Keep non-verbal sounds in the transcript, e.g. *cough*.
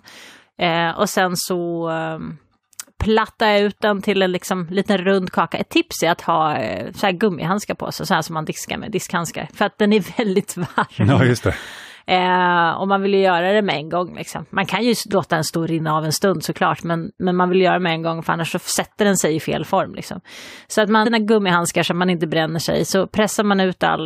Eh, och sen så eh, platta ut den till en liksom, liten rund kaka. Ett tips är att ha eh, så här gummihandskar på sig, så här som man diskar med, diskhandskar. För att den är *laughs* väldigt varm. Ja, just det. Eh, och man vill ju göra det med en gång. Liksom. Man kan ju låta den stå och rinna av en stund såklart, men, men man vill göra det med en gång för annars så sätter den sig i fel form. Liksom. Så att man sina gummihandskar så att man inte bränner sig, så pressar man ut all